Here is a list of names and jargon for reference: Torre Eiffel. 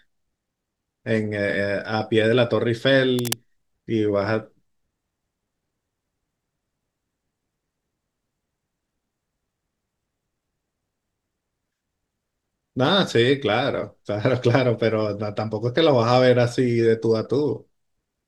en, eh, a pie de la Torre Eiffel y vas a... No, sí, claro, claro, claro, pero no, tampoco es que lo vas a ver así de tú a tú.